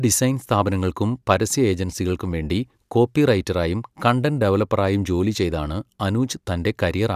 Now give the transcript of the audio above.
design സ്ഥാപനങ്ങൾക്കും പരസ്യ ഏജൻസികൾക്കും വേണ്ടി കോപ്പിറൈറ്ററായും കണ്ടന്റ് ഡെവലപ്പറായും ജോലി ചെയ്താണ് അനൂജ് തന്റെ കരിയർ